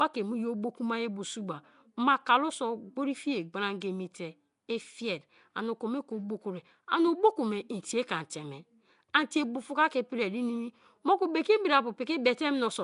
wa ke mu ye bokumaye bo su ba; mai kalu so gberi fie gbrigang be mete ifie ani oko me ke oboku wer ani oboku me itie kan teme, an tie bufka ke ipri inimi; mo ku bekin briapa piki be the mioso